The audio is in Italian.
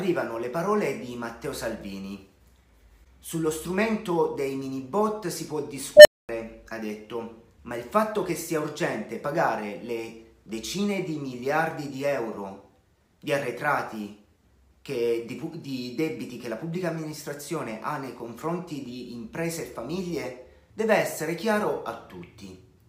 arrivano le parole di Matteo Salvini. Sullo strumento dei mini bot si può discutere, ha detto, ma il fatto che sia urgente pagare le decine di miliardi di euro di arretrati, che, di, di debiti che la pubblica amministrazione ha nei confronti di imprese e famiglie deve essere chiaro a tutti,